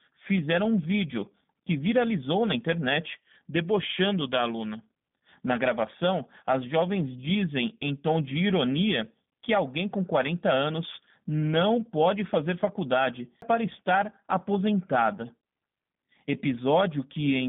fizeram um vídeo que viralizou na internet debochando da aluna. Na gravação, as jovens dizem, em tom de ironia, que alguém com 40 anos não pode fazer faculdade para estar aposentada. Episódio que,